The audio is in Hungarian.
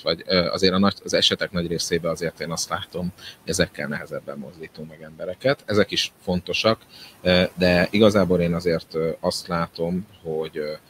vagy azért a nagy, az esetek nagy részében azért én azt látom, hogy ezekkel nehezebben mozdítunk meg embereket. Ezek is fontosak, de igazából én azért azt látom, hogy